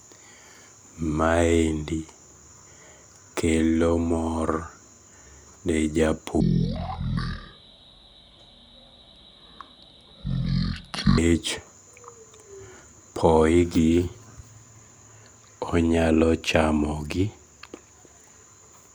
maendi kelo mor ne japurni nikech poyigi onyalo chamogi